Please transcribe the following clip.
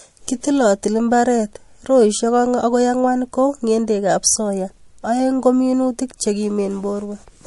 Kitilotili mbaret, roisiek oeng akoi ang'wan ko ng'endekab soya, oeng' ko minutik chekimen borwek.